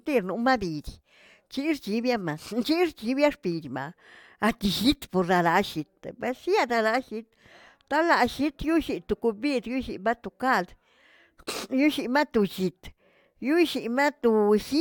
notirn nomadid chixchiꞌe yibiemaꞌ chixchiꞌe xpichmaꞌ, atillit poxalalliꞌt beshiꞌa nalaꞌllit talaꞌshiu chioshet tokomit chioshi batoꞌo kaꞌldə yushi matoꞌllit, yushi mato